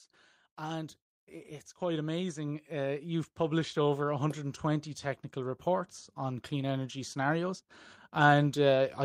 And it's quite amazing. Uh, you've published over 120 technical reports on clean energy scenarios, and uh, I